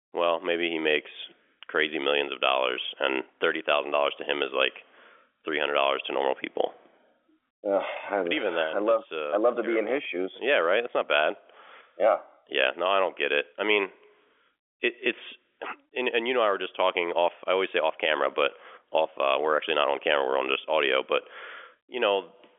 Well, maybe he makes crazy millions of dollars, and thirty thousand dollars to him is like three hundred dollars to normal people. Uh, but even that, I love. Uh, I love to terrible. be in his shoes. Yeah, right. That's not bad. Yeah. Yeah, no, I don't get it. I mean, it, it's and, and, you know I were just talking off. I always say off camera, but off. Uh, we're actually not on camera. We're on just audio. But you know,